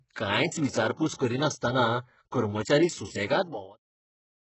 कांयच विचारपूस करिनासतना कर्मचारी सुसेगाद भोंवत आसतात हे बँकेंत.